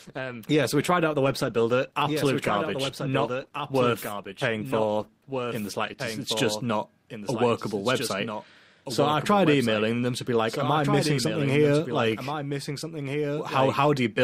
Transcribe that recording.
Um, yeah, so we tried out the website builder. Absolute garbage. Not worth paying for in the slightest. It's just not a workable website. So I tried emailing them to be like, "Am I missing something here? Like, how how do you